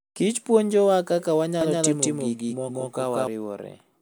kich puonjowa kaka wanyalo timo gik moko ka wariwore.